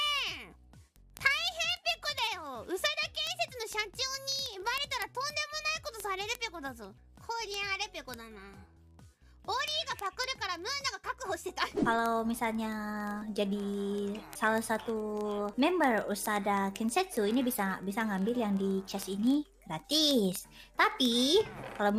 ね大変ペコだよ宇佐田建設の社長にバレたらとんでもないことされるペコだぞこりゃあれペコだなオーリーがパクるからムーナが確保してた。kalau Kalau misalnya jadi salah satu member Usada Kinsetsu ini bisa bisa ngambil yang di chest ini gratis. Tapi kalau